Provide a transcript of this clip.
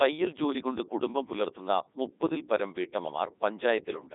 തയ്യൽ ജോലി കൊണ്ട് കുടുംബം പുലർത്തുന്ന മുപ്പതിൽപരം വീട്ടമ്മമാർ പഞ്ചായത്തിലുണ്ട്